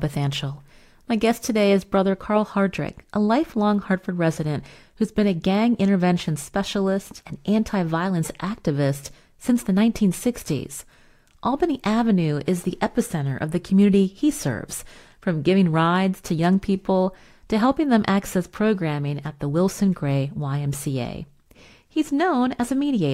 Nalpathanchel. My guest today is Brother Carl Hardrick, a lifelong Hartford resident who's been a gang intervention specialist and anti violence activist since the 1960s. Albany Avenue is the epicenter of the community he serves, from giving rides to young people to helping them access programming at the Wilson Gray YMCA. He's known as a mediator,